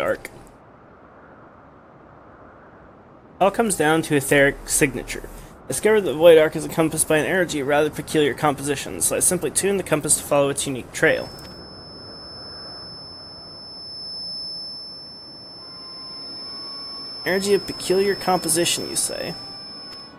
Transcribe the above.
Ark all comes down to etheric signature. I discovered that the Void Ark is encompassed by an energy of rather peculiar composition, so I simply tuned the compass to follow its unique trail. Energy of peculiar composition, you say?